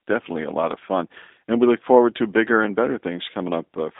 definitely a lot of fun. And we look forward to bigger and better things coming up uh, for